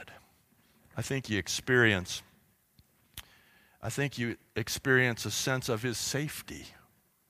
I think you experience I think you experience a sense of his safety.